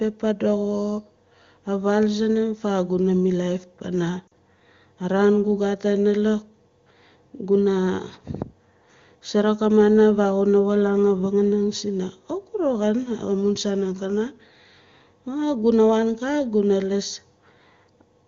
pepa doxo avaal guna suruk a moni vaah kuna wulaang avanganing sina kawit gu roxin amun saan angkanan maan guna waan ka guna liis